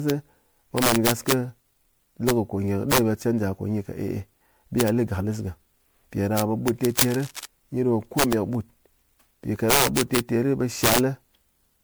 mwa man ngas kɨ lɨ kɨ konyi ɗér be chanja konyi ka eh eh bi ye gha le gaklɨs gak mpiɗáɗaka ɓe ɓut terter nyi ɗo kome kɨ ɓut mpi kadang gha ɓut terter ɓe shall